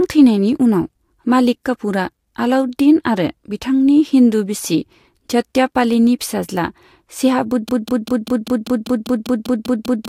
थैनायनि उनाव, मालिक काफूरआ आलाउद्दीन आरो बिथांनि हिन्दू बिसि झटयापालीनि फिसाज्ला शिहाबुद्दीनखौ